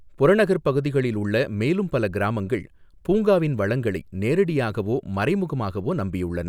புறநகர் பகுதிகளில் உள்ள மேலும் பல கிராமங்கள் பூங்காவின் வளங்களை நேரடியாகவோ மறைமுகமாகவோ நம்பியுள்ளன.